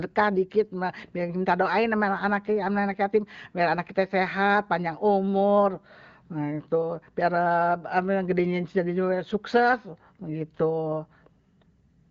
Sedekah dikit, biar minta doain ame anak yatim. Biar anak kite sehat, panjang umur. Biar gedenye bisa sukses gitu.